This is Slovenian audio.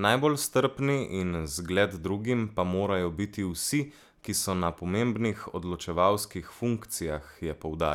Najbolj strpni in zgled drugim pa morajo biti vsi, ki so na pomembnih odločevalskih funkcijah, je